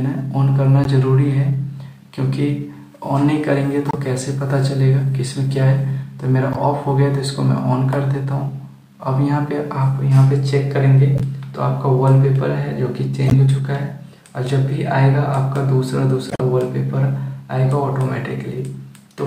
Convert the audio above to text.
देना है ऑन करना ज़रूरी है क्योंकि ऑन नहीं करेंगे तो कैसे पता चलेगा किस में क्या है तो मेरा ऑफ हो गया तो इसको मैं ऑन कर देता हूँ अब यहाँ पे आप यहाँ पे चेक करेंगे तो आपका वॉल पेपर है जो कि चेंज हो चुका है और जब भी आएगा आपका दूसरा दूसरा वॉल पेपर आएगा ऑटोमेटिकली तो